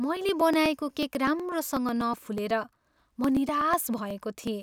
मैले बनाएको केक राम्रोसँग नफुलेर म निराश भएको थिएँ।